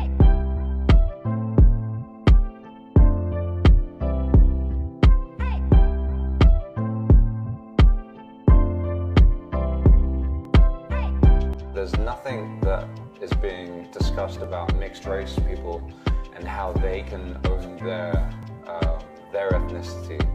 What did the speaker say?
there's nothing that is being discussed about mixed race people and how they can own their uh, their ethnicity.